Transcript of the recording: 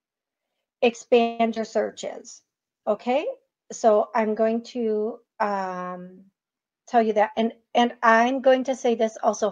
expand your searches. Okay, so I'm going to um, tell you that. And and I'm going to say this also